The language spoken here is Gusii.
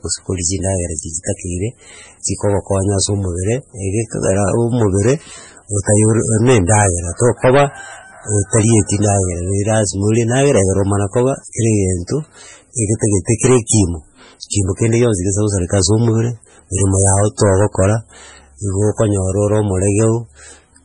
gose koria chidangera chiri chitakeire chikogonya ase omobere egekogera omobere, otaiyo or ore na endagera tokoba otarieti ndagera lazima orie endagera egere omana koba kera egento, egetagete kera ekimo kimo kende gionsi gesa gosareka ase omobere, meremo yago togokora, igo okonyora ore omolegeu,